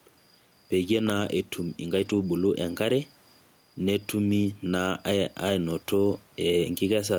peyie naa etum inkaitubulu enkare, netumi naa aanoto enkikesare